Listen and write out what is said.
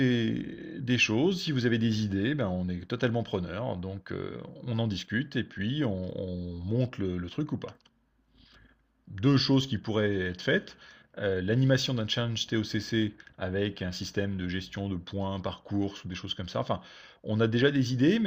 proposez des choses, si vous avez des idées, ben, on est totalement preneur, donc euh, on en discute et puis on, monte le truc ou pas deux choses qui pourraient être faites. Euh, l'animation d'un challenge TOCC avec un système de gestion de points par course ou des choses comme ça. Enfin, on a déjà des idées,